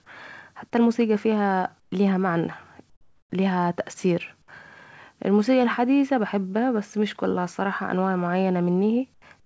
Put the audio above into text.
حتي الموسيقى فيها ليها معني و ليها تأثير، الموسيقى الحديثه، بحبها بس مش كلها الصراحه انواع معينه منيها